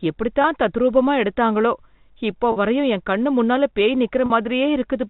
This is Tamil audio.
எப்படித்தான் தத்ரூபமா எடுத்தாங்களோ, இப்ப வரையும் என் கண் முன்னால பேய் நிக்கற மாதிரியே இருக்குதுப்பா.